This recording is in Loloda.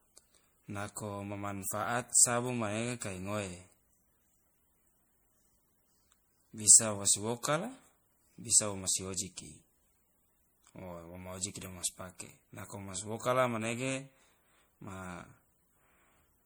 Nako mamanfaat sabun mane kai ngoe bisa woswokala bisa womasi ojiki woma ojiki de womasmake nako womaswokala manege ma